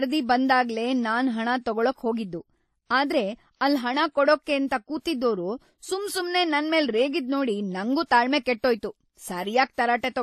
ಸರದಿ ಬಂದಾಗ್ಲೇ ನಾನ್ ಹಣ ತಗೊಳಕ್‌ ಹೋಗಿದ್ದು, ಆದ್ರೆ ಅಲ್ಲ್ ಹಣ ಕೊಡಕ್ಕೇಂತ ಕೂತಿದ್ದೋರು ‌ಸುಮ್ಸುಮ್ನೇ ನನ್ಮೇಲ್ ರೇಗಿದ್ನೋಡಿ ನಂಗೂ ತಾಳ್ಮೆ ಕೆಟ್ಟೋಯ್ತು, ಸರ್ಯಾಗ್‌ ತರಾಟೆ